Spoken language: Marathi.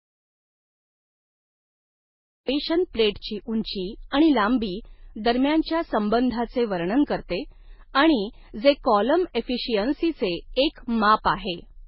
इक्वेश़न प्लेटची उंची आणि लांबी दरम्यानच्या संबंधाचे वर्णन करते आणि जे कॉलम एफिशिअंसीचे एक माप आहे.